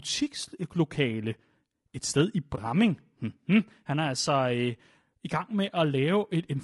butikslokale et sted i Bramming. Hmm, hmm. Han er altså... Øh, i gang med at lave et, en